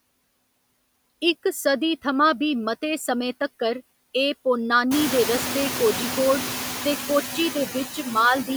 इक सदी थमां बी मते समें तक्कर, एह्‌‌ पोन्नानी दे रस्ते कोझिकोड ते कोच्चि दे बिच्च माल दी